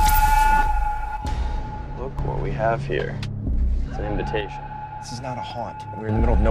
Look what we have here. It's an invitation. This is not a haunt. We're in the middle of